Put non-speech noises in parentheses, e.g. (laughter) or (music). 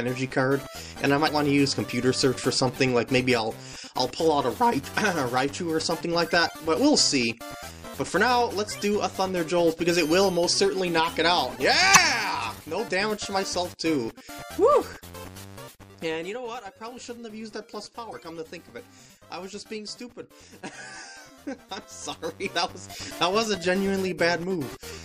Energy card, and I might want to use Computer Search for something, like maybe I'll I'll pull out a, Rai (coughs) a Raichu or something like that, but we'll see. But for now, let's do a Thunder Jolt because it will most certainly knock it out. Yeah! No damage to myself too. Woo! And you know what? I probably shouldn't have used that plus power, come to think of it. I was just being stupid. (laughs) I'm sorry, that was that was a genuinely bad move.